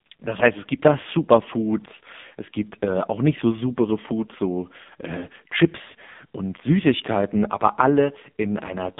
Das heißt, es gibt da Superfoods, es gibt äh, auch nicht so supere Foods, so äh, Chips und Süßigkeiten, aber alle in einer